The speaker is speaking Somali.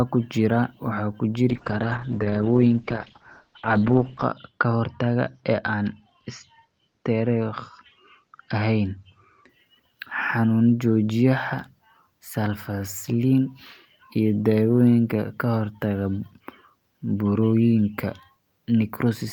waxa ku jiri kara dawooyinka caabuqa ka hortaga ee aan isteeroodhka ahayn (NSAIDs); xanuun joojiyaha; sulfasalazine; iyo dawooyinka ka hortagga burooyinka necrosis